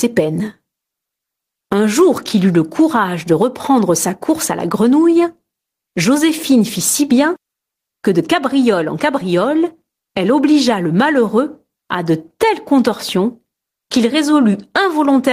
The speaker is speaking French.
peines. Un jour qu'il eut le courage de reprendre sa course à la grenouille, Joséphine fit si bien que de cabriole en cabriole, elle obligea le malheureux à de telles contorsions qu'il résolut involontairement